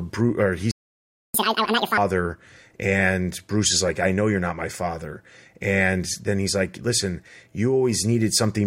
or, or he said, I, I I'm not your father, and Bruce is like, I know you're not my father. And then he's like, listen, you always needed something